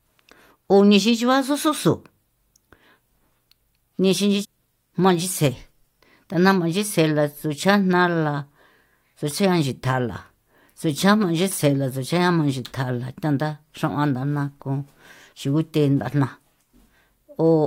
o nixi chuba sususu nexin manyase tana manyasela suchana la suche anche thjala suchama ya se la secheama nchee thjala thantha xraoanana ko xru guthe ndajma